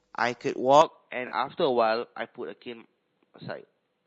I could walk and after a while I put a cane aside